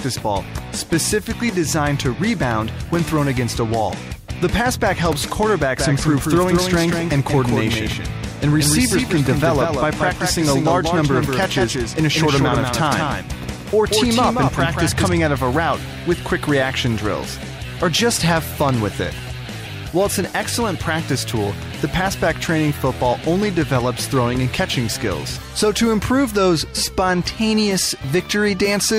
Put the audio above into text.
ball specifically designed to rebound when thrown against a wall. The Passback helps quarterbacks improve throwing strength and coordination, and receivers can develop by practicing a large number of catches in a short amount of time. Or team up and practice coming out of a route with quick reaction drills. Or just have fun with it. While it's an excellent practice tool, the passback training football only develops throwing and catching skills. So to improve those spontaneous victory dances,